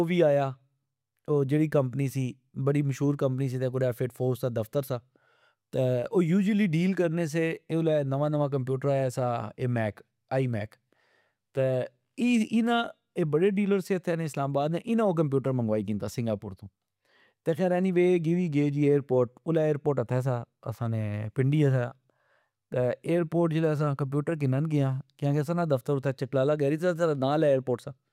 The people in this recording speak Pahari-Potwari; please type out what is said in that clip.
وی آیا او جیڑی کمپنی سی ۔بڑی مشہور کمپنی سی اتھہ ایف ایٹ فور اسنا دفتر سا ۔تہ او یویلی ڈیل کرنے سے اے الہ نوا نوا کمپیوٹر آیا سا اے میک آئی میک ،تہ انا اے بڑے ڈیلر سے اتھہ اسلام آباد نے انا او کمپیوٹر منگائی کندا سنگا پور تو ۔تہ فر اینی وے اے وی گئے ایئر پورٹ ،الہ ایئر پورٹ اتھہ سا ٍپنڈی سا ۔ایئر پورٹ جلہ اسا کمپیوٹر کنن گئے آ ۔کیاکہ اسا نا دفتر چکلالا گیرج سا نال ایئر پورٹ سا